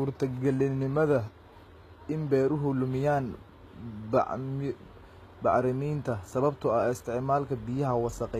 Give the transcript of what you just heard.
suurtagalnimada in beeruhu lumiyaan bacriminta sababtoo ah isticmaalka biyaha